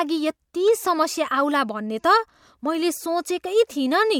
लागि यति समस्या आउला भन्ने त मैले सोचेकै थिइनँ नि!